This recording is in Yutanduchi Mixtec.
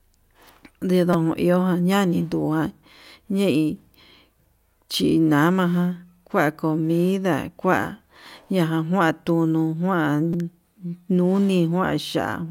ndedon ihojan ñani tujan ñehí chinama ján kua comida kua ñajan kua tunuu kuan nuni kuan ya'á